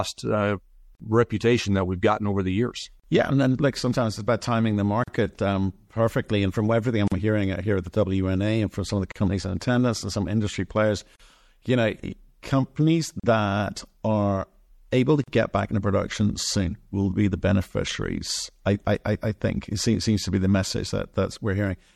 uh, reputation that we've gotten over the years. Yeah. And then, like, sometimes it's about timing the market um, perfectly. And from everything I'm hearing here at the WNA and from some of the companies in attendance and some industry players, you know, companies that are able to get back into production soon will be the beneficiaries. I, I, I think it seems, seems to be the message that that's we're hearing.